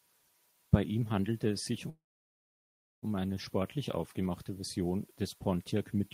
Bei ihm handelte es sich um eine sportlich aufgemachte Version des